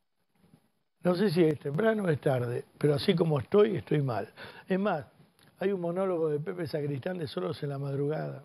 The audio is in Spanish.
No sé si es temprano o es tarde, pero así como estoy, estoy mal. Es más, hay un monólogo de Pepe Sacristán de Solos en la madrugada,